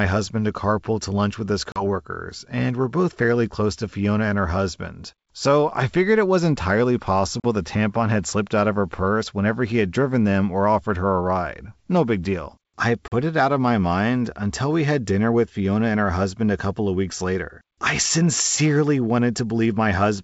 husband to carpool to lunch with his coworkers, and we're both fairly close to Fiona and her husband. So I figured it was entirely possible the tampon had slipped out of her purse whenever he had driven them or offered her a ride. No big deal. I put it out of my mind until we had dinner with Fiona and her husband a couple of weeks later. I sincerely wanted to believe my husband.